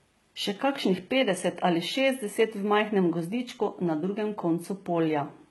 Še kakšnih petdeset ali šestdeset v majhnem gozdičku na drugem koncu polja.